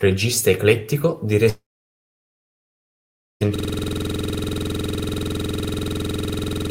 Regista eclettico, diresse duecento